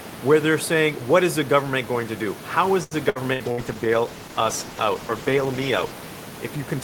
where they're saying, What is the government going to do? How is the government going to bail us out or bail me out? If you